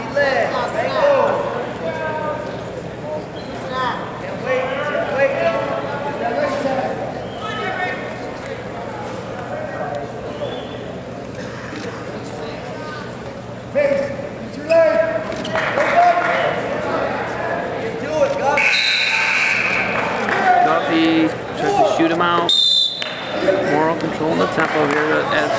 here.